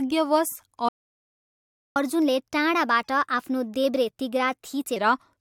अर्जुनले टाढाबाट आफ्नो देब्रे तिघ्रा थिचेर